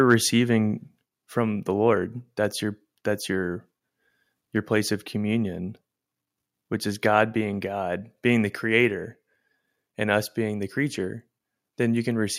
receiving from the Lord, that's your that's your your place of communion, which is God being God, being the creator, and us being the creature, then you can receive